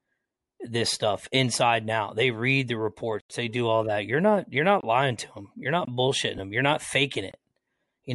this stuff inside and out. They read the reports. They do all that. You're not you're not lying to them. You're not bullshitting them. You're not faking it. You